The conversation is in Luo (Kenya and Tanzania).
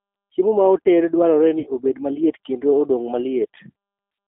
Chiemo ma oted dwarore ni obed maliet kendo odong' maliet